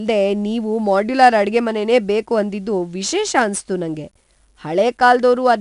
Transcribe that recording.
ಇಲ್ದೇ ನೀವು ಮಾಡ್ಯುಲರ್ ಅಡ್ಗೆಮನೆನೇ ಬೇಕು ಅಂದಿದ್ದು ವಿಶೇಷ ಅನ್ಸ್ತು ನಂಗೆ. ಹಳೇ ಕಾಲ್ದೋರು